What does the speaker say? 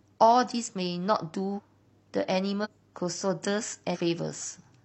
all this may not do the animal crusaders favours